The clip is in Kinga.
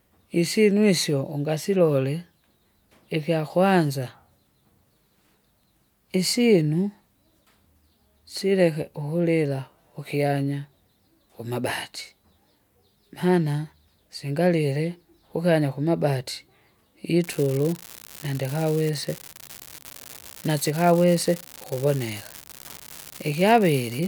isyinu isyo ungasilole ikyakwanza isyinu sileke ukulila ukyanya kumabati. maana singarile kukyanya kumabati itulu nandikawese nasikawese ukuvoneka, ikyavili